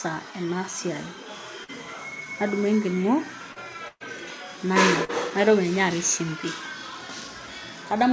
ena siai, nadumu enkiring'o nanya naitoki ninye apik shimbi. Adamu